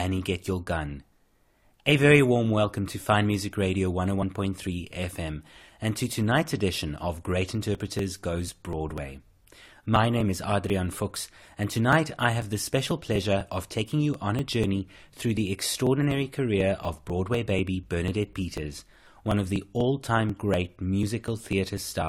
Annie Get Your Gun. A very warm welcome to Fine Music Radio 101.3 FM and to tonight's edition of Great Interpreters Goes Broadway. My name is Adrian Fuchs, and tonight I have the special pleasure of taking you on a journey through the extraordinary career of Broadway baby Bernadette Peters, one of the all time great musical theatre stars.